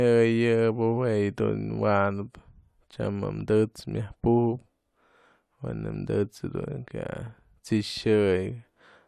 yëbë jue yë dun wa'anap tyam jem të'ëts myaj pujëp, wen yë të'ëts kya t'sixëy